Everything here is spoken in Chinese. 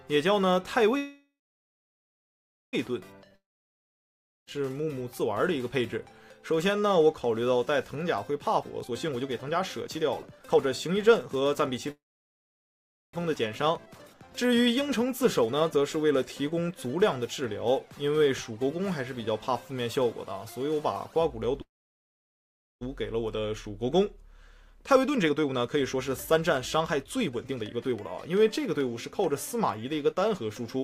也叫呢太尉盾。是木木自玩的一个配置。首先呢，我考虑到带藤甲会怕火，索性我就给藤甲舍弃掉了。靠着行一震和赞比奇风的减伤至于英城自守呢，则是为了提供足量的治疗，因为蜀国公还是比较怕负面效果的，所以我把刮骨疗毒给了我的蜀国公。太尉盾这个队伍呢，可以说是三战伤害最稳定的一个队伍了啊，因为这个队伍是靠着司马懿的一个单核输出。